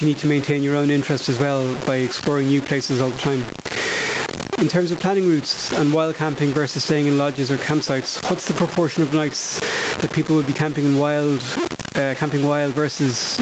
you need to maintain your own interest as well by exploring new places all the time. In terms of planning routes and wild camping versus staying in lodges or campsites, what's the proportion of nights that people would be camping in wild uh, camping wild versus